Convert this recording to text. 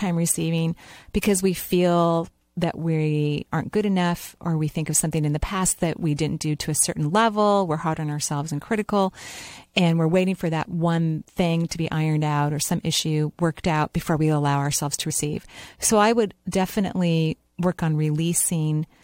time receiving because we feel that we aren't good enough, or we think of something in the past that we didn't do to a certain level. We're hard on ourselves and critical, and we're waiting for that one thing to be ironed out or some issue worked out before we allow ourselves to receive. So, I would definitely work on releasing